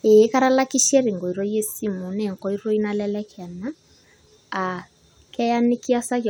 Ee katalakishe tenkoitoi esimu naa enkoitoi nalelek ena aa keya nikiasaki